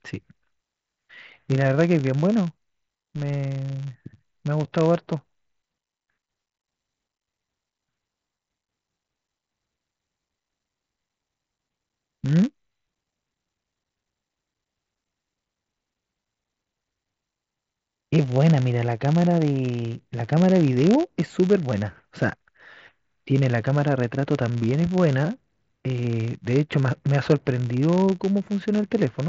sí. Y la verdad que es bien bueno. Me, me ha gustado harto. ¿Mm? Es buena, mira, la cámara de, la cámara video es súper buena. O sea, tiene la cámara retrato también es buena. Eh, de hecho, me ha me ha sorprendido cómo funciona el teléfono.